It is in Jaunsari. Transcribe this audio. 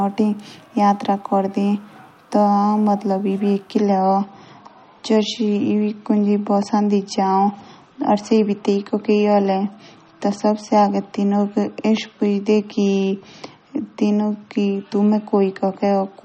या यात्रा करदे जाओ। या आउ एकले ए। या औ जे कोई बसो दे जौ त। ते औ तिनुक एशो पुछदे कि काशी ए। कोके जाओ